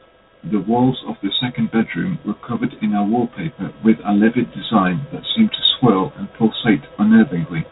The walls of the second bedroom were covered in a wallpaper with a livid design that seemed to swirl and pulsate unnervingly.